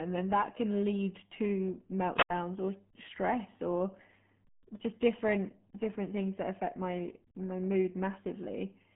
and then that can lead to meltdowns or stress or just different different things that affect my my mood massively.